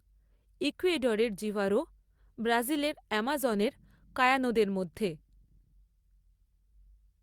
ইকুয়েডরের Jivaro ব্রাজিলের আমাজনের কায়ানোদের মধ্যে।